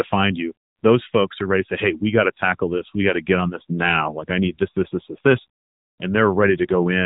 defined you, those folks are ready to say, hey, we got to tackle this. We got to get on this now. Like, I need this, this, this, this, this. And they're ready to go